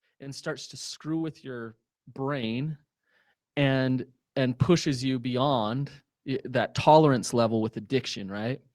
and starts to screw with your brain and and pushes you beyond that tolerance level with addiction, right?